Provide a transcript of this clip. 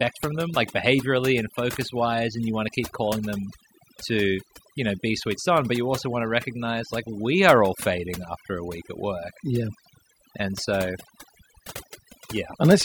from them like behaviorally and focus wise and you want to keep calling them to you know be sweet son but you also want to recognize like we are all fading after a week at work yeah and so yeah unless